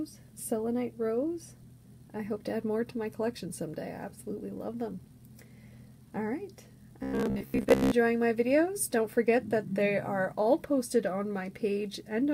Selenite Rose. I hope to add more to my collection someday. I absolutely love them. All right. Um, if you've been enjoying my videos, don't forget that they are all posted on my page and